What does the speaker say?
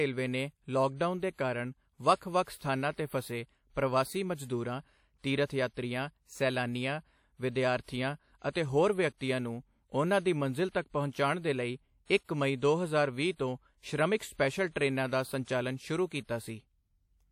Railway ਨੇ lockdown ਦੇ ਕਾਰਣ ਵੱਖ ਵੱਖ ਸਥਾਨਾਂ ਤੇ ਫਸੇ ਪ੍ਰਵਾਸੀ ਮਜ਼ਦੂਰਾਂ, ਤੀਰਥਯਾਤਰੀਆਂ, ਸੈਲਾਨੀਆਂ, ਵਿਦਿਆਰਥੀਆਂ ਅਤੇ ਹੋਰ ਵਿਅਕਤੀਆਂ ਨੂੰ ਉਨ੍ਹਾਂ ਦੀ ਮੰਜ਼ਿਲ ਤੱਕ ਪਹੁੰਚਾਉਣ ਦੇ ਲਈ ਇੱਕ ਮਈ, ਦੋ ਹਜ਼ਾਰ ਵੀਹ ਤੋੰ ਸ਼੍ਰਮਿਕ ਸਪੈਸ਼ਲ ਟ੍ਰੇਨਾਂ ਦਾ ਸੰਚਾਲਨ ਸ਼ੁਰੂ ਕੀਤਾ ਸੀ।